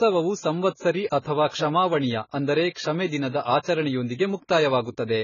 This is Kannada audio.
ಉತ್ಸವವು ಸಂವತ್ಸರಿ ಅಥವಾ ಕ್ಷಮಾವಣಿಯ ಅಂದರೆ ,ಕ್ಷಮೆ ದಿನದ, ಆಚರಣೆಯೊಂದಿಗೆ ಮುಕ್ತಾಯವಾಗುತ್ತದೆ.